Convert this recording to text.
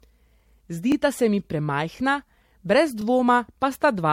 Zdita se mi premajhna, brez dvoma pa sta dva